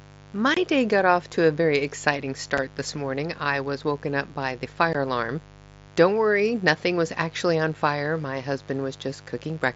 My day got off to a very exciting start this morning. I was woken up by the fire alarm. Don't worry, nothing was actually on fire. My husband was just cooking